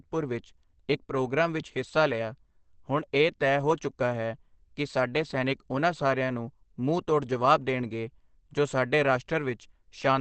ਜੋਧਪੁਰ ਵਿੱਚ ਇੱਕ ਪ੍ਰੋਗਰਾਮ ਵਿੱਚ ਹਿੱਸਾ ਲਿਆ, ਹੁਣ ਇਹ ਤੈਅ ਹੋ ਚੁੱਕਾ ਹੈ ਕਿ ਸਾਡੇ ਸੈਨਿਕ ਉਨ੍ਹਾਂ ਸਾਰਿਆਂ ਨੂੰ ਮੂੰਹ ਤੋੜ ਜਵਾਬ ਦੇਣਗੇ ਜੋ ਸਾਡੇ ਰਾਸ਼ਟਰ ਵਿੱਚ ਸ਼ਾਂਤੀ